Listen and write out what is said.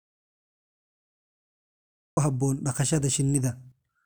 habboon dhaqashada shinnida.